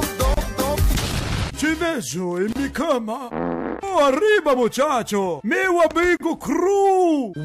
Te vejo em minha cama. Arriba, muchacho! Meu amigo cru!